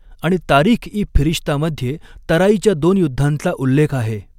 आणि तारिख इ फिरिश्तामध्ये तराईच्या दोन युद्धांचा उल्लेख आहे.